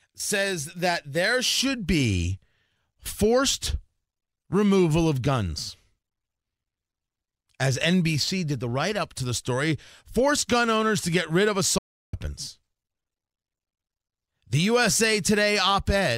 says that there should be forced removal of guns. As NBC did the write up to the story, force gun owners to get rid of assault weapons. The USA Today op ed